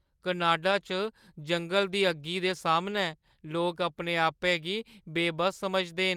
Canada च जंगल दी अग्गी दे सामनै लोक अपने-आपै गी बेबस समझदे